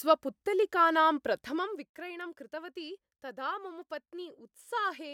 स्वपुत्तलिकानां प्रथमं विक्रयणं कृतवती तदा मम पत्नी उत्साहेन